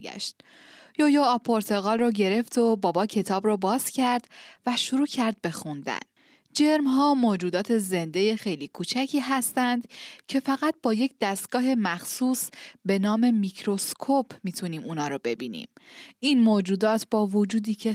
برگشت. یویو آب پرتقال رو گرفت و بابا کتاب رو باز کرد و شروع کرد به خوندن. جرم ها موجودات زنده خیلی کوچکی هستند که فقط با یک دستگاه مخصوص به نام میکروسکوپ میتونیم اونا رو ببینیم. این موجودات با وجودی که